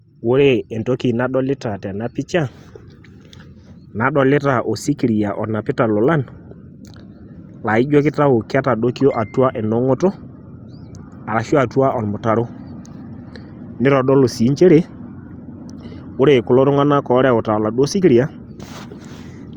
Ore entoki nadolita tena pisha nadolita osikiria onapita ilolan laijo kitayu ketadoikio atua enong`oto arashu atua olmutaro. Nitodolu sii nchere ore kulo tung`anak oo rewuta oladuo sikiria